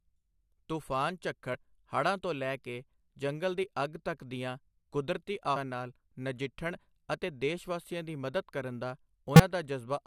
ਤੂਫ਼ਾਨ ਝੱਖੜ, ਹੜ੍ਹਾਂ ਤੋਂ ਲੈ ਕੇ ਜੰਗਲ ਦੀ ਅੱਗ ਤੱਕ ਦੀਆਂ ਕੁਦਰਤੀ ਆਫ਼ਤਾਂ ਨਾਲ ਨਜਿੱਠਣ ਅਤੇ ਦੇਸ਼ ਵਾਸੀਆਂ ਦੀ ਮਦਦ ਕਰਨ ਦਾ ਉਨ੍ਹਾਂ ਦਾ ਜਜ਼ਬਾ